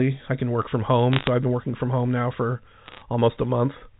I can work from home, so I've been working from home now for almost a month,